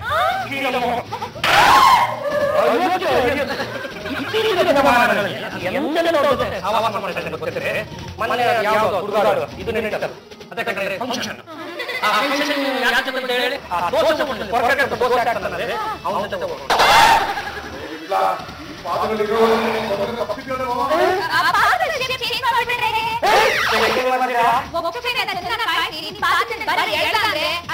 ಈ ನಮ್ಮ ಅಯೋಗ್ಯ ಅರಿಯಂತ ಇತ್ತೀಚಿನ ದಿನಮಾನಗಳಲ್ಲಿ ಅದು ಎಂತೆಂತವ್ರ ಜೊತೆ ಸಹವಾಸ ಮಾಡ್ತಾ ಇದ್ದಾನೆ ಗೊತ್ತಿದ್ರೆ ಮೊನ್ನೆ ಅದು ಯಾವ್ದೋ ಸುಡ್ಗಾಡು ಇದು ನಡೀತಲ್ಲ ಅದೇ ಕಂಡ್ರೆ ಫಂಕ್ಷನ್ ಆ ಫಂಕ್ಷನ್ ನೀವು ಯಾರ ಜೊತೆ ಹೋಗಿದ್ದ ಹೇಳಿ ಆ ದೋಸೆ ಹೋಟ್ಲಲ್ಲಿ ಪೊರಕೆಡ್ಕೊಂಡು ದೋಸೆ ಹಾಕ್ತಾನಂದ್ರೆ ಅವನ ಜೊತೆ ಹೋಗೋಣ ಪಾದಗಳು ಪಾದಗಳಿರೋವರೆಗೂ ನಿನಗೆ ತೊಂದ್ರೆ ತಪ್ಪಿದ್ದಲ್ವೋ ಆ ಪಾದಗಳ ಶೇಪ್ ಚೇಂಜ್ ಮಾಡ್ಬಿಟ್ರೆ ಹೇಗೆ ಟೆನ್ಷನ್ ಮಾಡ್ತೀರಾ ಒಕ್ಕಟೆನ ಚೆನ್ನಾಗಿ ಕಾಯಿಸಿ ನಿನ್ ಪಾದದಲ್ಲಿ ಬರೀ ಎಳ್ದ ಅಂದ್ರೆ